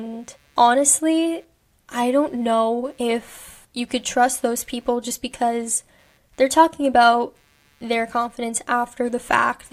honestly, I don't know if you could trust those people just because they're talking about their confidence after the fact